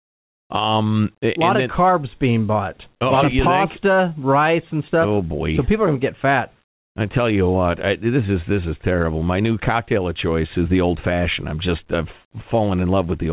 Um, a lot of carbs being bought. a oh, lot of pasta, think? rice, and stuff. Oh boy! So people are gonna get fat. I tell you what, I, this is this is terrible. My new cocktail of choice is the old fashioned. I'm just I've fallen in love with the